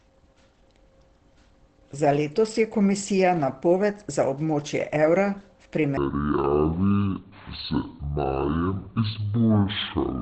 Za letos je komisija napoved za območje evra v primerjavi z majem izboljšala.